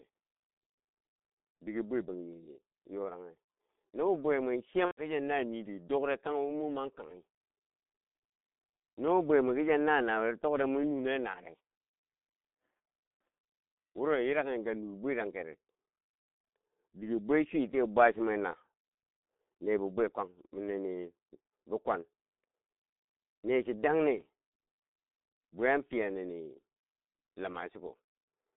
nen dige bwe bangjighe yoranghe, nobi bwe mwa chiyam kicha na niri dokre kangwi mwi man kanghi, no bi bwe mwa ki cha na nawiye ri, tokre mwi nune a nare wuro yilaken ka nur bweran keret, dige bwe chiiw tiyeu bwa chi nen na ne bi bwa bi kwan, nini bikwan ne cho danne bwe an fiya nini luma chuko,